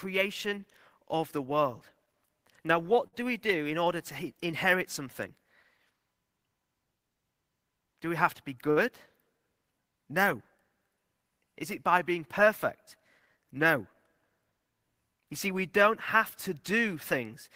creation of the world. Now, what do we do in order to inherit something? Do we have to be good? No. Is it by being perfect? No. You see, we don't have to do things